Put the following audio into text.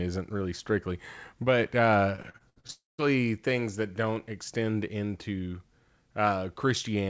isn't really strictly, but uh, strictly things that don't extend into uh, Christianity,